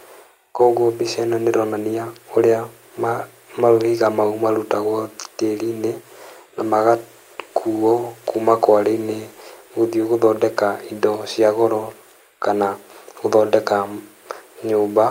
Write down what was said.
koguo mbica ĩno nĩ ironania ũrĩa ma mahiga mau marutagwo tĩri-inĩ, na magakuo kuuma kware-inĩ, gũthiĩ gũthondeka indo cia goro, kana gũthondeka nyũmba,